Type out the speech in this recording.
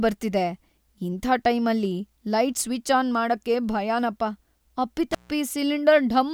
ಬರ್ತಿದೆ, ಇಂಥ ಟೈಮಲ್ಲಿ ಲೈಟ್‌ ಸ್ವಿಚ್‌ ಆನ್‌ ಮಾಡಕ್ಕೇ ಭಯನಪ್ಪ! ಅಪ್ಪಿತಪ್ಪಿ ಸಿಲಿಂಡರ್‌ ಢಮ್‌